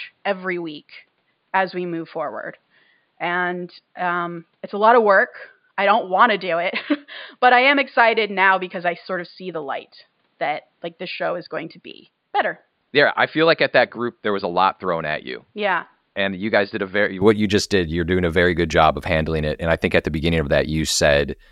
every week as we move forward and um, it's a lot of work i don't want to do it but i am excited now because i sort of see the light that like the show is going to be better yeah i feel like at that group there was a lot thrown at you yeah and you guys did a very what you just did. You're doing a very good job of handling it. And I think at the beginning of that, you said